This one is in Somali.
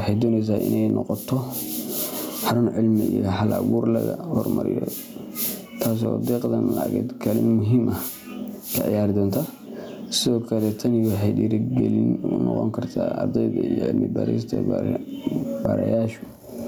waxee doneysa in ee noqoto hal abur la hor mariyo tas oo deqda lacageed ka ciyari dona tani waxee dira galin unoqoni kartaa